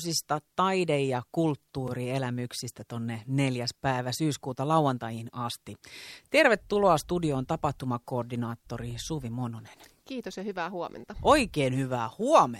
taide- ja kulttuurielämyksistä tonne neljäs päivä syyskuuta lauantaihin asti. Tervetuloa studioon tapahtumakoordinaattori Suvi Mononen. Kiitos ja hyvää huomenta. Oikein hyvää huomenta.